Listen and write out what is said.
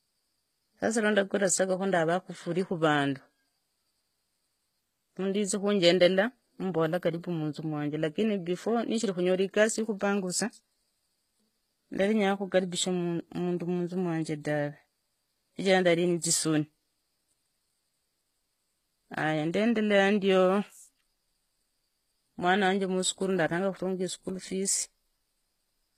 Sasa rwandakura esingokho rwarakhufurikhu vandu mundu yifai khujiendela mmbola karibu muneus mwanje lakini before nishiekhukhunyola ikani yi khunyongusia ndari ni zisoni aya naeendelea ndio mwana wanje musikuru ndatanga kufunga ii school fees,